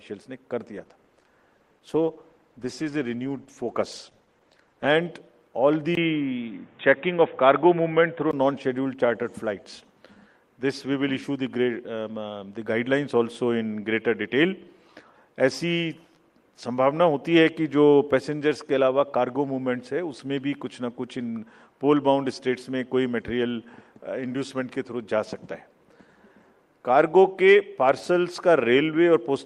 Officials ने कर दिया था so this is a renewed focus and all the checking of cargo movement through non-scheduled chartered flights. This we will issue the, grade, um, uh, the guidelines also in greater detail. ऐसी संभावना होती है कि जो passengers के अलावा cargo movements है उसमें भी कुछ ना कुछ इन पोल बाउंड स्टेट्स में कोई मटेरियल इंड्यूसमेंट uh, के थ्रू जा सकता है कार्गो के पार्सल्स का रेलवे और पोस्टल